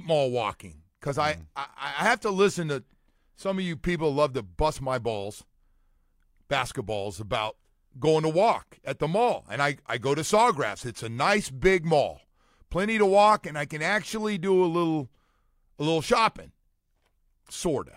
mall walking because I, mm. I I have to listen to some of you people love to bust my balls, basketballs about going to walk at the mall, and I I go to Sawgrass. It's a nice big mall plenty to walk, and I can actually do a little, a little shopping, sorta.